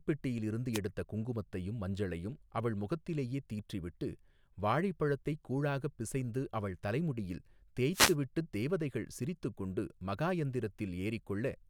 நார்ப்பெட்டியில் இருந்து எடுத்த குங்குமத்தையும் மஞ்சளையும் அவள் முகத்திலேயே தீற்றி விட்டு வாழைப்பழத்தைக் கூழாகப் பிசைந்து அவள் தலைமுடியில் தேய்த்து விட்டுத் தேவதைகள் சிரித்துக்கொண்டு மகாயந்திரத்தில் ஏறிக்கொள்ள